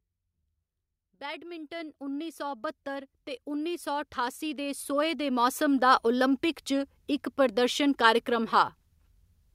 Badminton उन्नी सौ बत्तर ते उन्नी सौ ठासी दे सोहे दे मौसम दा ओलंपिक च इक प्रदर्शन कार्यक्रम हा।